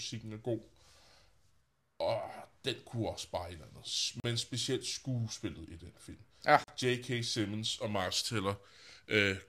musikken er god. Og den kunne også bare et eller andet. Men specielt skuespillet i den film. Ja. J.K. Simmons og Mars Teller øh,